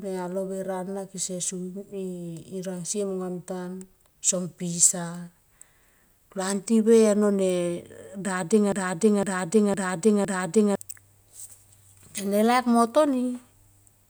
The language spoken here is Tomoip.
ne alo vena na kese suim e nangsie mongam tan son pisa. Planty. wei ano ne dedeng Sene lak mo toni